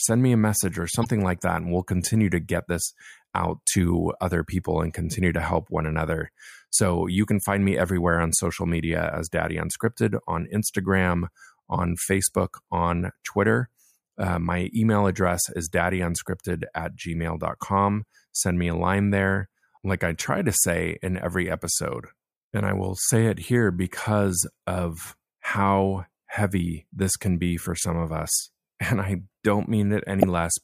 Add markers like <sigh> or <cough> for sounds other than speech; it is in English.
send me a message or something like that. And we'll continue to get this out to other people and continue to help one another. So you can find me everywhere on social media as Daddy Unscripted on Instagram, on Facebook, on Twitter. Uh, my email address is daddyunscripted at gmail.com. Send me a line there. Like I try to say in every episode, and I will say it here because of how heavy this can be for some of us. <laughs> And I don't mean it any less